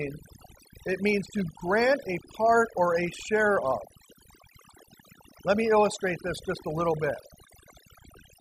it means to grant a part or a share of. Let me illustrate this just a little bit